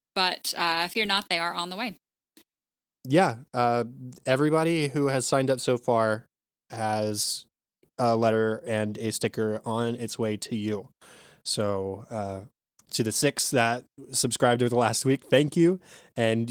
but uh, fear not, they are on the way. Yeah. Uh, everybody who has signed up so far has a letter and a sticker on its way to you. So, uh, to the six that subscribed over the last week, thank you. And